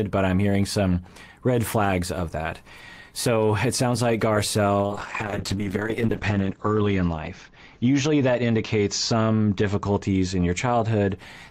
but I'm hearing some red flags of that. So it sounds like Garcelle had to be very independent early in life. Usually that indicates some difficulties in your childhood